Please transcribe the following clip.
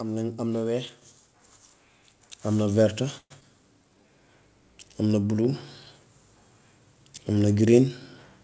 am nañ am na weex, am na verte, am na blue, am na green,